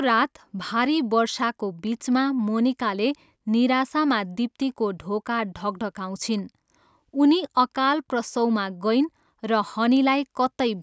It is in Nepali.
रात, भारी वर्षाको बिचमा, मोनिकाले निराशामा दीप्तीको ढोका ढकढक्याउँछिन्, उनी अकाल प्रसवमा गइन् र हनीलाई कतै